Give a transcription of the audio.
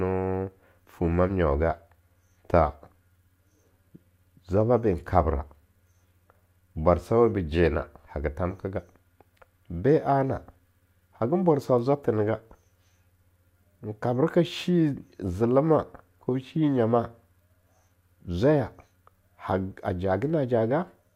nani fun mamnyaaga tha zwaba ban kabra bwarsauwe ba jena haya thamkga, ben a-na haga bwarsawa zwab the ne ga, kabreka shi zelam-ah ko shi nyama, zwaya a jaga na jaga,